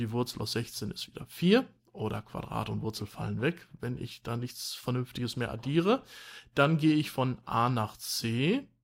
die Wurzel aus 16 ist wieder 4 oder Quadrat und Wurzel fallen weg, wenn ich da nichts Vernünftiges mehr addiere. Dann gehe ich von a nach c